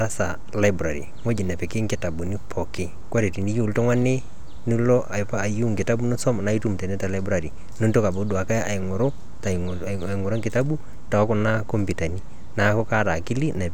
daarasa library ng'oji napiiki nkitabuni pooki. Kore tiniyeu ltung'ani niloo eyeu nkitabu niisom naa eitum tenee te library nintoki auotu aing'uru aing'uru nkitabu to kuna kompyutani. Naaku kaata akili